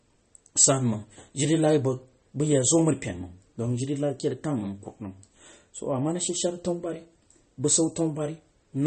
san mang jiri laghi bag baiyi zo madri pen məng dong jiri laghi ke vag so, amma sha sha tanu bari bəsasu tanubari